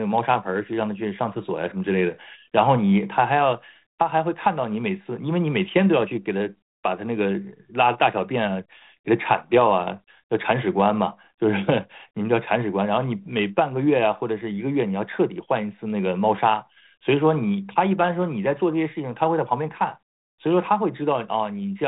个猫砂盆儿去，让他去上厕所呀、什么之类的。然后你他还要他还会看到你每次，因为你每天都要去给他把他那个拉大小便啊，给他铲掉啊，叫铲屎官嘛，就是 你们叫铲屎官。然后你每半个月啊，或者是一个月，你要彻底换一次那个猫砂。所以说你他一般说你在做这些事情，他会在旁边看。所以说他会知道啊，你这